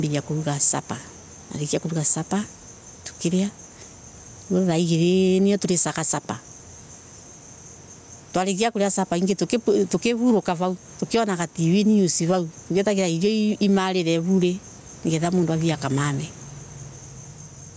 kuruga supper narikia kuruga suppertukilia riu thaa igiri nie nilio ndisaga supper twarikia kuria supper ingi tukivuruka vau tukiona Tv news vau tugeiterera irio imarire ivari niketha mundu athie akamamie